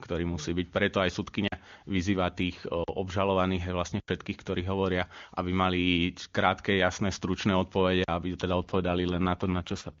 ktorý musí byť. Preto aj súdkynia vyzýva tých e, obžalovaných, e, vlastne všetkých, ktorí hovoria, aby mali krátke, jasné, stručné odpovede, aby teda odpovedali len na to, na čo sa